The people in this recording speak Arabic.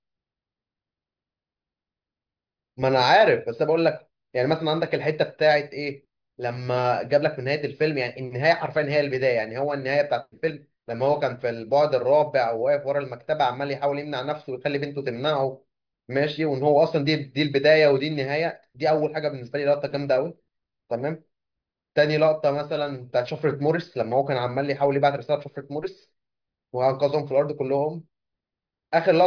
ما انا عارف بس انا بقول لك يعني مثلا عندك الحته بتاعت ايه لما جاب لك في نهايه الفيلم يعني النهايه حرفيا هي البدايه يعني هو النهايه بتاعت الفيلم لما هو كان في البعد الرابع وواقف ورا المكتبه عمال يحاول يمنع نفسه ويخلي بنته تمنعه ماشي وان هو اصلا دي دي البدايه ودي النهايه دي اول حاجه بالنسبه لي لقطه جامده قوي تمام تاني لقطه مثلا بتاعت شفره موريس لما هو كان عمال يحاول يبعت رساله شفره موريس وانقذهم في الارض كلهم اخر لقطه